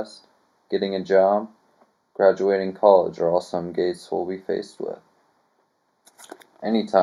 getting a job, graduating college are all some gates we'll be faced with. Anytime